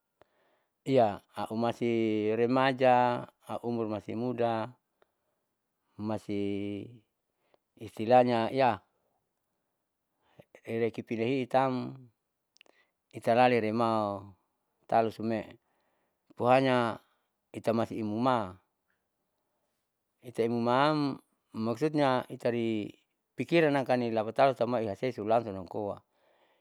Iya au masi remaja au umur masi muda masi istilahnya iya, ireki pinahiit tam italali rema italisiamme'e pohanya itamasi imuma itaeumumaam maksudnya itari pikiran nakani lapatautama easesu langsung namkoa